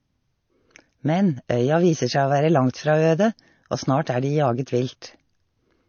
Men, øya viser seg å være langt fra øde, og snart er de jaget vilt.